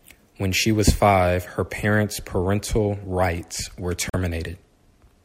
When she was five, her parents' parental rights were terminated.